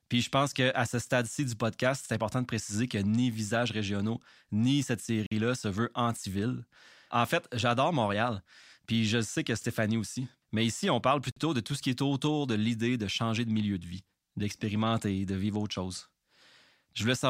puis je pense qu'à ce stade-ci du podcast, c'est important de préciser que ni Visages régionaux, ni cette série-là se veut anti-ville. En fait, j'adore Montréal. Puis je sais que Stéphanie aussi. Mais ici, on parle plutôt de tout ce qui est autour de l'idée de changer de milieu de vie, d'expérimenter, de vivre autre chose. Je voulais